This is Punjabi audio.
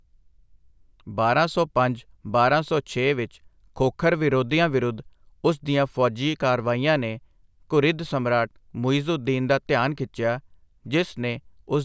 ਬਾਰਾਂ ਸੌ ਪੰਜ ਬਾਰਾਂ ਸੌ ਛੇ ਵਿੱਚ ਖੋਖਰ ਵਿਦਰੋਹੀਆਂ ਵਿਰੁੱਧ ਉਸ ਦੀਆਂ ਫੌਜੀ ਕਾਰਵਾਈਆਂ ਨੇ ਘੁਰਿਦ ਸਮਰਾਟ ਮੁਈਜ਼ ਉਦ ਦੀਨ ਦਾ ਧਿਆਨ ਖਿੱਚਿਆ, ਜਿਸ ਨੇ ਉਸ